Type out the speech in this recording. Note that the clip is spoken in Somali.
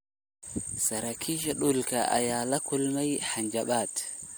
Saraakiisha dhulka ayaa la kulmaya hanjabaad.